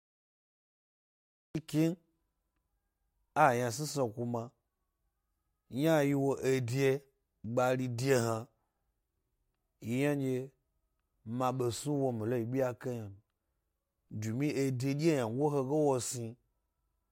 acikin e ayna-snisni kuma, yna ayi wo ede gbari de hna, yi ynanɗye ma ɓe snu wo mi le yibyake yna n. ddumi ede dye ynango he ga wo snu,